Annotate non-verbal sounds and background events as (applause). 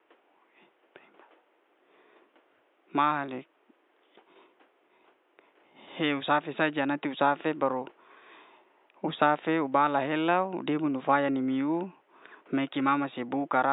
(hesitation) he'uw safe saja nanti uh'cafe baru, uh'cafe bala'hela debun ni faya ni miuw me'ki mama si buka'ra.